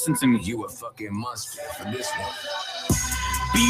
to me. You a fucking monster for this one. Be